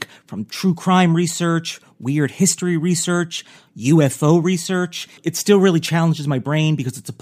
from true crime research, weird history research, UFO research. It still really challenges my brain because it's a